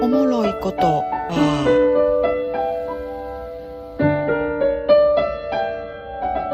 おもろいこと、